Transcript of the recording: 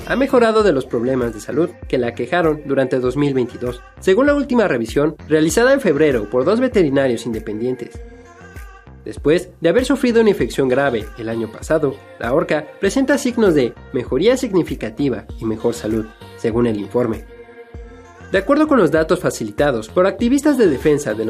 ha mejorado de los problemas de salud que la quejaron durante 2022, según la última revisión realizada en febrero por dos veterinarios independientes. Después de haber sufrido una infección grave el año pasado, la orca presenta signos de mejoría significativa y mejor salud, según el informe. De acuerdo con los datos facilitados por activistas de defensa de